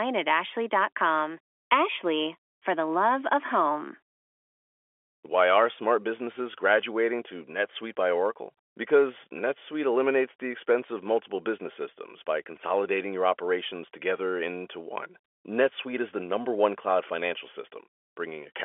at Ashley.com. Ashley, for the love of home. Why are smart businesses graduating to NetSuite by Oracle? Because NetSuite eliminates the expense of multiple business systems by consolidating your operations together into one. NetSuite is the number one cloud financial system, bringing